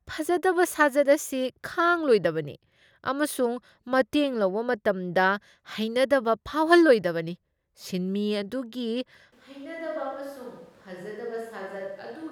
ꯐꯖꯗꯕ ꯁꯥꯖꯠ ꯑꯁꯤ ꯈꯥꯡꯂꯣꯏꯗꯕꯅꯤ ꯑꯃꯁꯨꯡ ꯃꯇꯦꯡ ꯂꯧꯕ ꯃꯇꯝꯗ ꯍꯩꯅꯗꯕ ꯐꯥꯎꯍꯟꯂꯣꯏꯗꯕꯅꯤ ꯫ ꯁꯤꯟꯃꯤ ꯑꯗꯨꯒꯤ ꯍꯩꯅꯗꯕ ꯑꯃꯁꯨꯡ ꯐꯖꯗꯕ ꯁꯥꯖꯠ